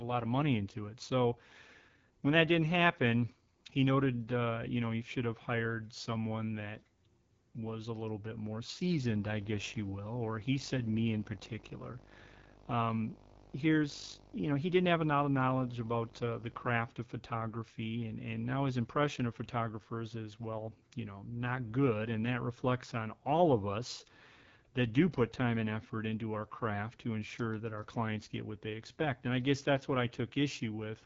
a lot of money into it. So when that didn't happen, he noted, uh, you know, he should have hired someone that was a little bit more seasoned, I guess you will, or he said me in particular. Um, here's, you know, he didn't have a lot of knowledge about uh, the craft of photography, and, and now his impression of photographers is, well, you know, not good, and that reflects on all of us that do put time and effort into our craft to ensure that our clients get what they expect. And I guess that's what I took issue with